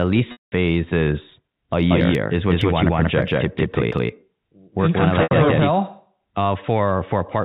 the lease phase is a year is what you want to project typically. We're kind of for like a 50, hotel uh, for for